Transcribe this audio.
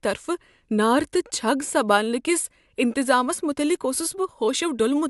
طرفہٕ نار تہٕ چھگ سمبھالنہٕ کس انتظامس متعلق اوسس بہ ہوشو ڈولمت۔